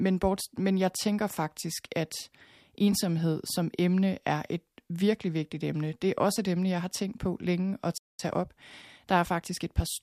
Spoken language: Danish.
men, bort, men jeg tænker faktisk, at ensomhed som emne er et virkelig vigtigt emne. Det er også et emne, jeg har tænkt på længe at tage op. Der er faktisk et par